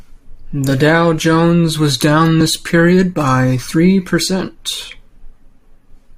The Dow Jones was down this period by three percent.